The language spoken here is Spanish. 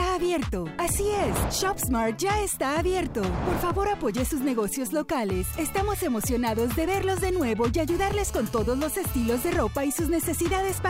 abierto. Así es, ShopSmart ya está abierto. Por favor, apoye sus negocios locales. Estamos emocionados de verlos de nuevo y ayudarles con todos los estilos de ropa y sus necesidades para